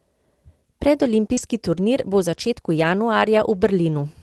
Predolimpijski turnir bo v začetku januarja v Berlinu.